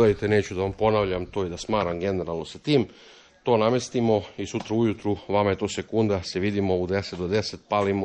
pogledajte, neću da vam ponavljam to i da smaram generalno sa tim. To namestimo i sutra ujutru, vama je to sekunda, se vidimo u 10 do 10, palimo